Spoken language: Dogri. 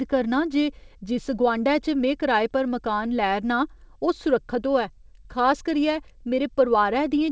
करनां जे जिस गोआंढै च में कराए पर मकान लै 'रना आं ओह् सुरक्खत होऐ, खास करियै मेरे परोआरै दियें